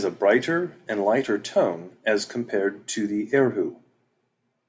a brighter and lighter tone as compared to the "erhu".